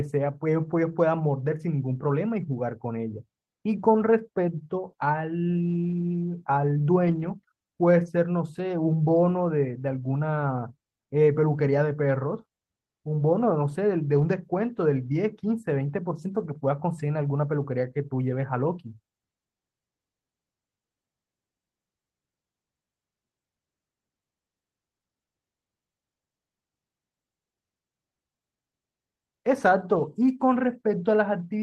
sea, pues, ellos puedan morder sin ningún problema y jugar con ella. Y con respecto al, al dueño, puede ser, no sé, un bono de, de alguna eh, peluquería de perros un bono, no sé, del- de, un descuento del diez quince veinte por ciento que puedas conseguir en alguna peluquería que tú lleves a Loki. Exacto. Y con respecto a las